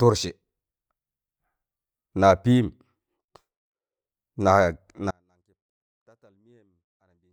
tụrsị na pịịm na- na-